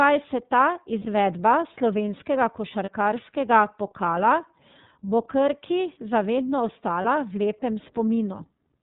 Triindvajseta izvedba slovenskega košarkarskega pokala bo Krki za vedno ostala v lepem spominu.